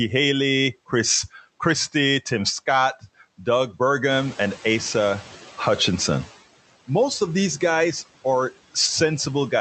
Haley, Chris Christie, Tim Scott, Doug Burgum, and Asa Hutchinson. Most of these guys are sensible